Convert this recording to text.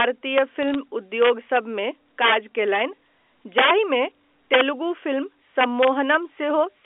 भारतीय फिल्म उद्योगसभमे काज कयलनि, जाहिमे तेलुगु फिल्म सम्मोहनम सेहो